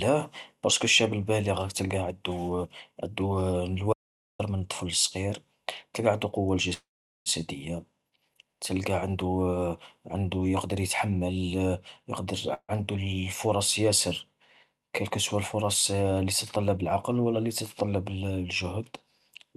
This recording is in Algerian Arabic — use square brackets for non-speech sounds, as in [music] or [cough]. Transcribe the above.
بارسكو الشاب البالغ راك تلقى عدو [hesitation] عدو الوعي أكثر من الطفل الصغير، تلقا عدو قوة جسدية، تلقا عدو [hesitation] عندو يقدر يتحمل [hesitation] يقدر عندو الفرص ياسر، كيلكو سوا فرص [hesitation] اللي تطلب العقل ولا اللي تطلب الجهد. و